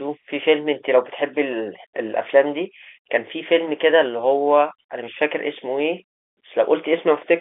في فيلم انت لو بتحبي ال... الافلام دي كان في فيلم كده اللي هو انا مش فاكر اسمه ايه بس لو قلت اسمه افتكره